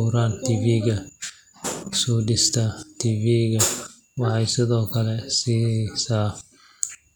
Tvga. Sudista Tvga waxey sidhookale sisaa